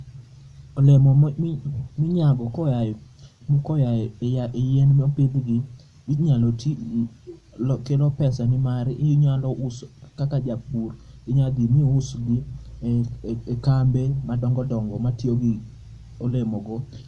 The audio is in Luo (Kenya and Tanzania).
olemo ma inyamo koae yien ma opidh gi inyalo tii, kelo pesa nimar inyalo uso kaka japur inyalo dhi mi usgi e kambe madongo dongo matiyo gi olemo go